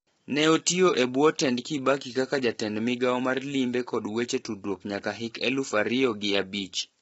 Neotio e bwo tend Kibaki kaka jatend migao mar limbe kod weche tudruok nyaka hik eluf ario gi abich.